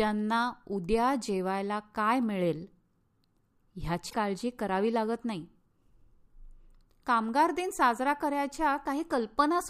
ज्यांना उद्या जेवायला काय मिळेल ह्याची काळजी करावी लागत नाही कामगार दिन साजरा करायच्या काही कल्पना